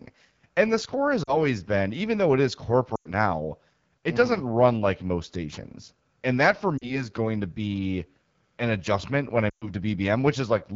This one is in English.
And the score has always been, even though it is corporate now, it mm-hmm. doesn't run like most stations. And that for me going to be an adjustment when I to BBM, which is like